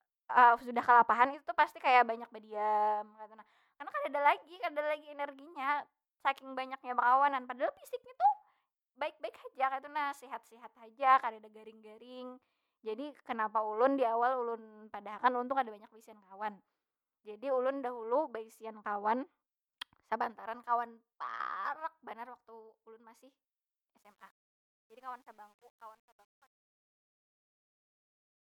sudah kalapahan kaytu tu pasti banyak badiam, kaytu nah. Karena kadada lagi, kadada lagi energinya. Saking banyaknya bakawanan, padahal fisiknya tu baik baik haja kaytunah. Sehat sehat haja, kadada garing garing jadi kenapa ulun di awal ulun padah akan ulun kada banyak baisian kawan. Jadi ulun dahulu, baisian kawan sabanttaran kawan parak banar waktu ulun masih sma. Jadi kawan sabangku, kawan sabangku kada bagantian mulai kalas satu, kalas dua, kalas